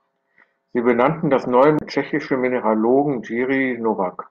Sie benannten das neue tschechischen Mineralogen Jiří Novák.